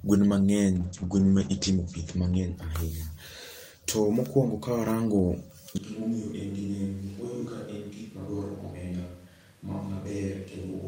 gwen mang'eny, gwen ma itimo pith mang'eny ahinya. To, mokwongo kawarango gimomiyo en gi nengo wayudo ka en pith madwaro omenda ma maber kendo omenda